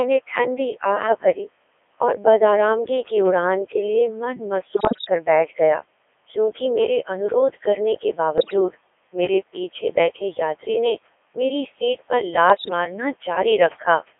मैंने ठंडी आह भरी और बदआरामगी की उड़ान के लिए मन मसोस कर बैठ गया क्योंकि मेरे अनुरोध करने के बावजूद मेरे पीछे बैठे यात्री ने मेरी सीट पर लात मारना जारी रखा।